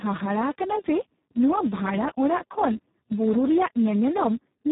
ᱦᱟᱦᱟᱲᱟᱜ ᱟᱠᱟᱱᱟ ᱡᱮ ᱱᱚᱶᱟ ᱵᱷᱟᱲᱟ ᱚᱲᱟᱜ ᱠᱷᱚᱱ ᱵᱩᱨᱩ ᱨᱮᱭᱟᱜ ᱧᱮᱱᱮᱞᱚᱢ